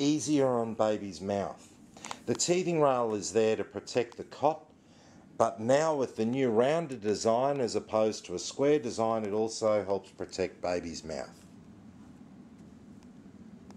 easier on baby's mouth. The teething rail is there to protect the cot, but now with the new rounded design as opposed to a square design, it also helps protect baby's mouth.